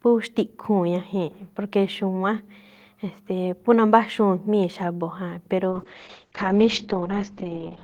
phú xtiꞌkhuu̱n ñajee̱n, porque xu̱wánꞌ, e̱ste̱e̱, phú nambáxúu̱n jmíi̱ xa̱bo̱ jaa̱, pero khaa míxtu̱u̱n rá, ste̱e̱,